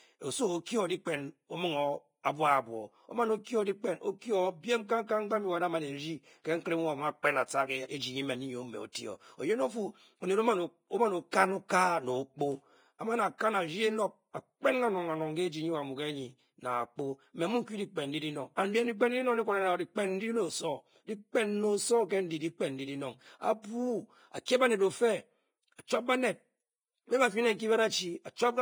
ndi